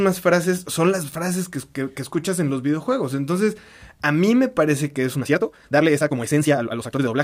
mismas frases son las frases que, escuchas en los videojuegos. Entonces, a mí me parece que es un acierto darle esa como esencia a los actores de doblaje